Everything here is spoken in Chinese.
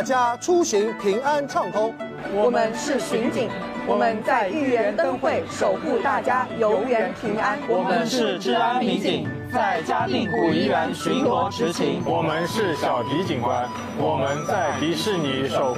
家出行平安畅通。我们是巡警，我们在豫园灯会守护大家游园平安。我们是治安民警。在嘉定古猗园巡逻执勤，我们是小迪警官。我们在迪士尼守